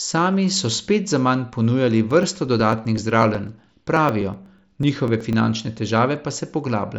Sami so spet zaman ponujali vrsto dodatnih zdravljenj, pravijo, njihove finančne težave pa se poglabljajo.